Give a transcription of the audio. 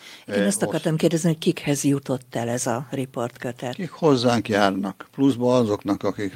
Én ezt akartam kérdezni, hogy kikhez jutott el ez a riportkötet? Kik hozzánk járnak, pluszba azoknak, akiknek,